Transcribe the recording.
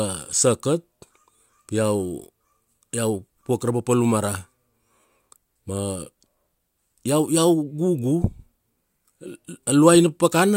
tara sakat, iau, iau puak ra papalum ara. Ma, iau, iau gugu. A lauaina pakana